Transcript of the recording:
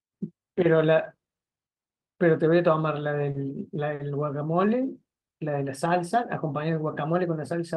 Pero la, Pero te voy a tomar la del, la del guacamole, la de la salsa, acompañada del guacamole con la salsa